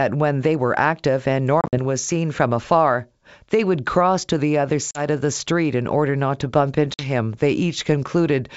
that when they were active and Norman was seen from afar, they would cross to the other side of the street in order not to bump into him. They each concluded,